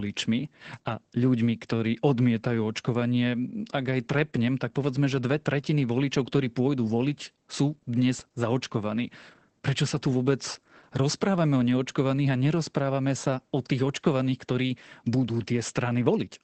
nevoličmi a ľuďmi, ktorí odmietajú očkovanie. Ak aj trepnem, tak povedzme, že dve tretiny voličov, ktorí pôjdu voliť, sú dnes zaočkovaní. Prečo sa tu vôbec rozprávame o neočkovaných a nerozprávame sa o tých očkovaných, ktorí budú tie strany voliť,